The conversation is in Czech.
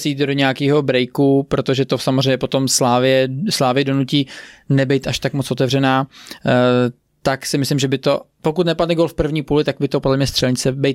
jít do nějakého breaku, protože to samozřejmě potom Slávě, Slávě donutí nebyt až tak moc otevřená, eh, tak si myslím, že by to, pokud nepadne gol v první půli, tak by to podle mě střelnice být